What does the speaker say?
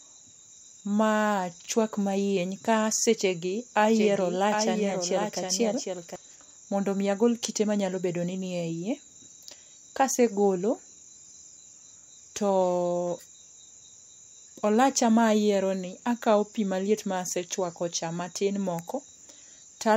machuak mayieny kasechegi ayiero olachani achiel ka chiel mondo mi agol kite manyalo bedo ni ni eiye. Ka asegolo to olacha mayieroni akawo i maliet masechuakocha matin moko to